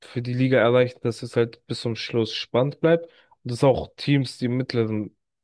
für die Liga erreichen, dass es halt bis zum Schluss spannend bleibt und dass auch Teams, die mittleren,